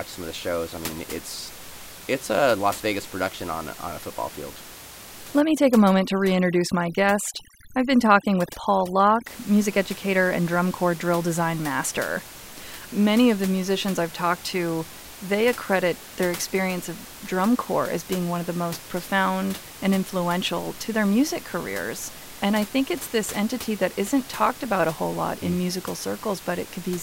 some of the shows, I mean, it's it's a Las Vegas production on on a football field. Let me take a moment to reintroduce my guest. I've been talking with Paul Locke, music educator and drum corps drill design master. Many of the musicians I've talked to they accredit their experience of drum corps as being one of the most profound and influential to their music careers. And I think it's this entity that isn't talked about a whole lot in mm. musical circles, but it could be